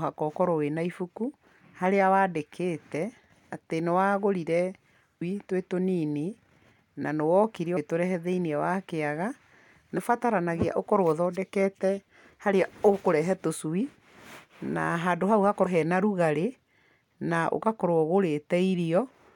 mũhaka ũkorwo wĩna ibuku, harĩa wandĩkĩte atĩ nĩwagũrire twĩ tũnini na nĩwokire ũgĩtũrehe thĩiniĩ wa kĩaga, na nĩũbataranagia ũkorwo ũthondekete harĩa ũkũrehe tũcui na handũ hau hakorwo hena rugarĩ, na ũgakorwo ũgũrĩte irio,